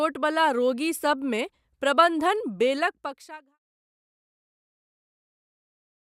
चोट बला रोगी सभमे, प्रबन्धन 'बेलक पक्षाघात' के समान अछि, आँखिक रक्षा